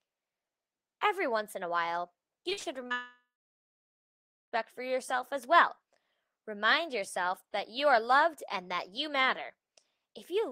Every once in a while, you should remind respect for yourself as well. Remind yourself that you are loved and that you matter. If you